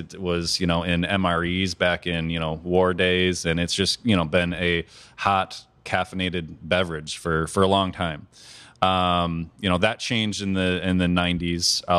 It was, you know, in MREs back in, you know, war days. And it's just, you know, been a hot caffeinated beverage for, for a long time. Um, you know, that changed in the, in the 90s a